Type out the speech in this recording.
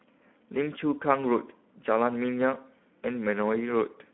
Lim Chu Kang Road Jalan Minyak and Benoi Road